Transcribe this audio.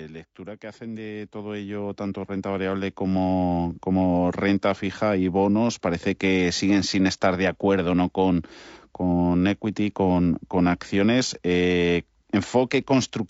lectura que hacen de todo ello, tanto renta variable como, renta fija y bonos, parece que siguen sin estar de acuerdo ¿no? con, equity, con, acciones. Eh, enfoque constructivo